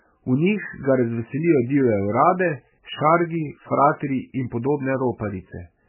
V njih ga razveselijo divje orade, šargi, fratri in podobne roparice.